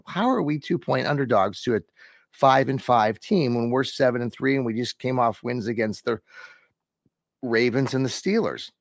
How are we two point underdogs to a five and five team when we're seven and three and we just came off wins against the Ravens and the Steelers?